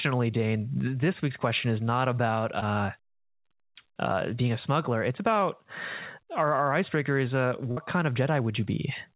Dane, th- this week's question is not about uh, uh, being a smuggler. It's about our, our icebreaker is uh, what kind of Jedi would you be?